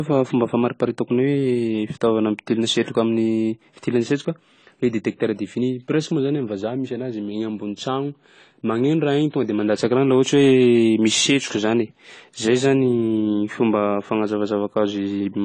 hoe fa- fomba famariparitako ny hoe fitaovana ampidirana setroka amin'ny fitiliana setroka hoe détecteur de fumée. Presque moa zany am'vazaha misy anazy mi- egny ambony tragno. Magneno raha igny tonga de mandatsaka rano laha ohatsy hoe misy setroky zany e. Zay zany fomba fagnazavazavako azy